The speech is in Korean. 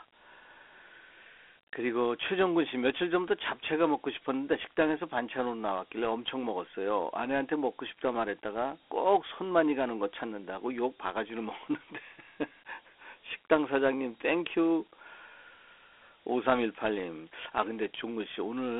그리고 최정근 씨 며칠 전부터 잡채가 먹고 싶었는데 식당에서 반찬으로 나왔길래 엄청 먹었어요. 아내한테 먹고 싶다 말했다가 꼭 손만이 가는 거 찾는다고 욕 바가지로 먹었는데 식당 사장님 땡큐. 5318님. 아 근데 종근 씨 오늘